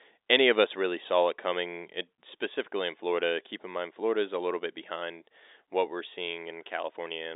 any of us really saw it coming. It, specifically in Florida, keep in mind Florida is a little bit behind what we're seeing in California and